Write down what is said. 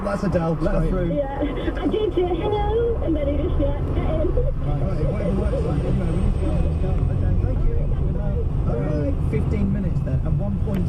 that's Adele. Let her through. Yeah, I did say hello, and then he just, yeah,